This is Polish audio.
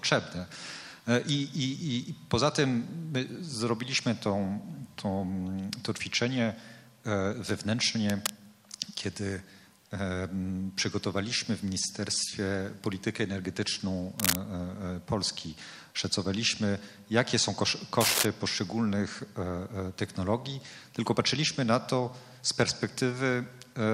potrzebne. E, I, i, i poza tym zrobiliśmy tą, tą, to ćwiczenie e, wewnętrznie, kiedy e, przygotowaliśmy w Ministerstwie Politykę Energetyczną Polski. Szacowaliśmy, jakie są koszty poszczególnych technologii, tylko patrzyliśmy na to z perspektywy